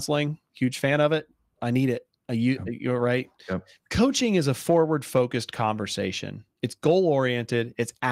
counseling, huge fan of it. I need it. you, You're right. Yep. Coaching is a forward focused conversation. It's goal oriented. It's